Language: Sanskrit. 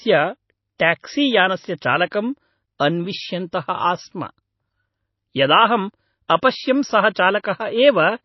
ट्याक्सीयानस्य चालकम् अन्विष्यन्तः आस्म, यदाहम् अपश्यं सः चालकः एव